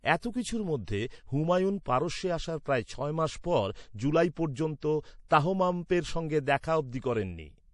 এত কিছুর মধ্যে, হুমায়ুন পারস্যে আসার প্রায় ছয় মাস পর জুলাই পর্যন্ত তাহমাস্পের সঙ্গে দেখা অবধি করেননি।